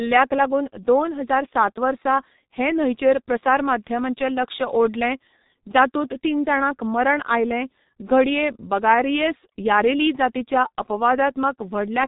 हल्ल्याक लागून दोन हजार सात वर्सा हे न्हंयचेर प्रसार माध्यमांचें लक्ष ओडलें, जातूंत तीन जाणांक मरण आयलें, घडये बगारियस यारेली जातीच्या अपवादात्मक व्हडल्या